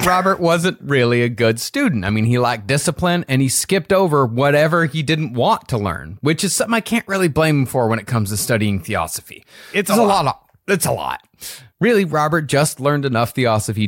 Robert wasn't really a good student. I mean, he lacked discipline and he skipped over whatever he didn't want to learn, which is something I can't really blame him for when it comes to studying theosophy. It's, a, lot. lot of, it's a lot. Really, Robert just learned enough theosophy